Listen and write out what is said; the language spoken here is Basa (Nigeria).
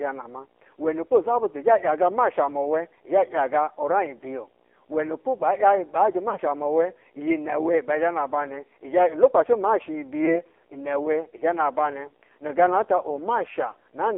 zhɛ nama uwɛpo za butu zhɛ ‘yaga uma mu wɛ zhɛ ‘yaga umasha mi biy-o. Uwɛnɛdo ba ‘yajɛ masha mu wɛ iyi inɛ wɛ zhɛ na banɛ izhɛ, ulukpashɛ maa shɛ iyi biye inɛ wɛ zhɛ na bana nuganata umasha naa na